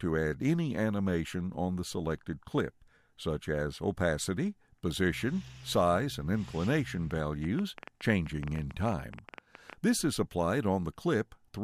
to add any animation on the selected clip, such as opacity, position, size, and inclination values, changing in time. This is applied on the clip